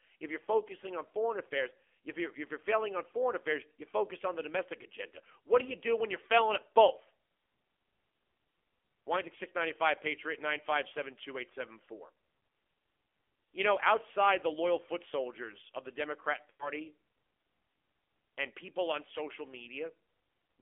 If you're focusing on foreign affairs, if you're, if you're failing on foreign affairs, you focus on the domestic agenda. What do you do when you're failing at both? Winding 695 Patriot 9572874. You know, outside the loyal foot soldiers of the Democrat Party and people on social media,